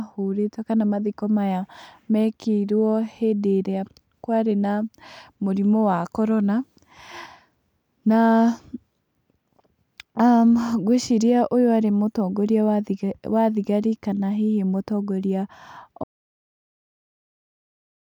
yahũrĩtwo, kana mathiko maya mekĩirwo hĩndĩ ĩrĩa kwarĩ na mũrimũ wa korona, na ngwĩciria ũyũ arĩ mũtongoria wa thigari kana hihi mũtongoria